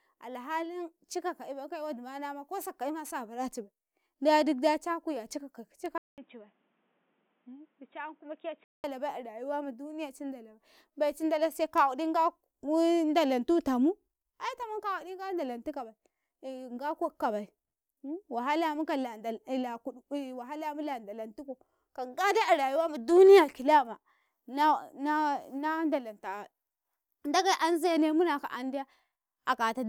﻿Al- halin cika ka'ibai ikaye wodima ko saka ka'ima sa baracibai, me ai duk da ca kuya cika ka cikamencibai dici an ke cindalabai a rayuwa ma duniya cindalabai bai cindalasiye ka waɗin nga kuɗ ndalantu tami aitamun ka waɗinaggndalanti kabai in nga kuɗ kabai wahala muka ka kuɗ la wahala mulandalantuko kanga de a rayuwa ma duniya kilama naw na na ndalata ndagai ay nzene munaka ande akata